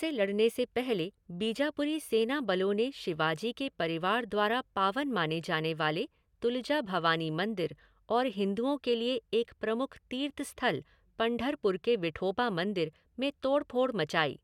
लड़ने से पहले बीजापुरी सेना बलों ने शिवाजी के परिवार द्वारा पावन माने जाने वाले तुलजा भवानी मंदिर और हिंदुओं के लिए एक प्रमुख तीर्थ स्थल, पंढरपुर के विठोबा मंदिर, में तोड़ फोड़ मचाई।